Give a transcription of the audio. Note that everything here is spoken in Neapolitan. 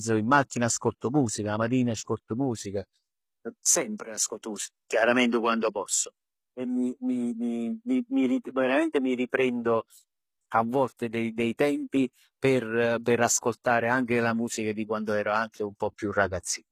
che in macchina ascolto musica, 'a matin ascolto musica. Sempre ascolto musica. Chiaramente quando posso. E mi mi mi mi mi ri, veramente mi riprendo a volte dei tempi per per ascoltare anche la musica di quando ero anche un pò più ragazzino.